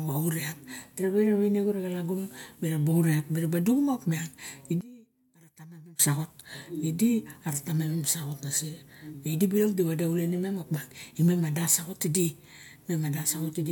ot yat di ma vera wane xa lagunon miraba or yat miraba duxuma opiang idi ara tamam mem saxot idi aratamam me saxot ma idi balok di vade xulen imem opa ma da saxot dirabu